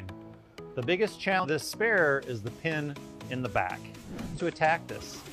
The biggest challenge this spare is the pin in the back. to attack this.